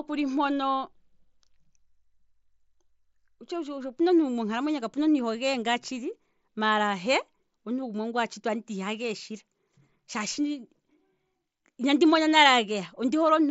okuli mpono, owutshi ngaa kutya monkalamwenyo kapuna omuntu iho geye tshili maala he omuntu tshitwa anditi iha geye tshili, shaashi inandi mona nale ageya, ondi hole omuntu